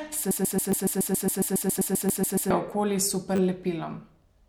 se okoli s superlepilom.